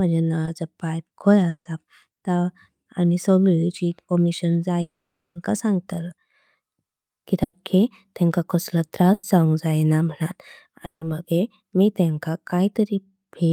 माझा नळाचा। पाईप खांय आसा ता बुट सगळ सांगतलय तेंका सगळी माहिती दितलय किद्यक कि तेंका। कसळ त्रास जाउन जायना म्हनण मगेर मी तेंका कायय भयत